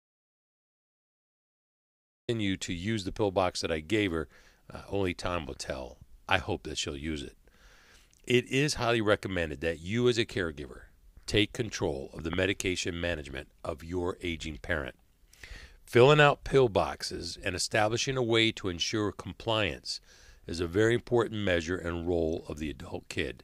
continue to use the pillbox that I gave her, uh, only time will tell. I hope that she'll use it. It is highly recommended that you, as a caregiver, take control of the medication management of your aging parent. Filling out pill boxes and establishing a way to ensure compliance is a very important measure and role of the adult kid.